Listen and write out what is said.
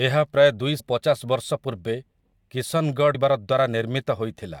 ଏହା ପ୍ରାୟ ଦୁଇଶହପଚାଶ ବର୍ଷ ପୂର୍ବେ କିଶନଗଡ଼ ପରିବାର ଦ୍ୱାରା ନିର୍ମିତ ହୋଇଥିଲା ।